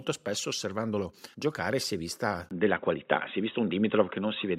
spesso osservandolo giocare si è vista della qualità, si è visto un Dimitrov che non si